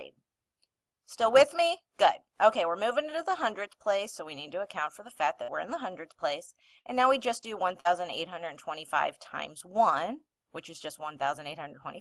Still with me? Good. Okay, we're moving into the hundredth place, so we need to account for the fact that we're in the hundredth place. And now we just do 1,825 times 1, which is just 1,825,